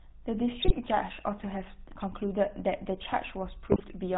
the District Judge ought to have concluded that the charge was proved beyond